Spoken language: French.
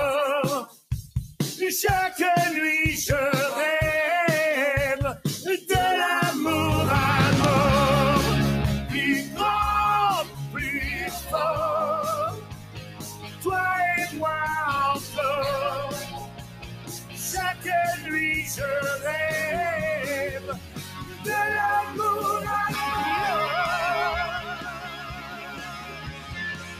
Michelle!